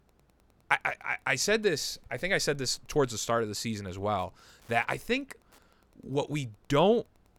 I, I said this, I think I said this towards the start of the season as well, that I think what we don't